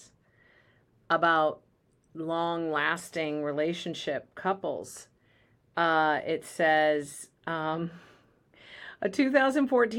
about long lasting relationship couples? Uh, it says um, a 2014